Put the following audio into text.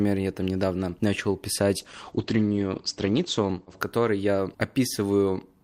я там недавно начал писать утреннюю страницу, в которой я описываю